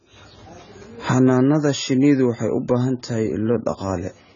Xannaanada shinnidu waxay u baahan tahay ilo dhaqaale.